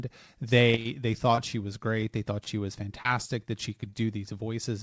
They they thought she was great. They thought she was fantastic. That she could do these voices